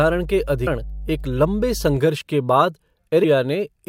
के अधिकार कारण एक लंबे संघर्ष के बाद इरीट्रिया ने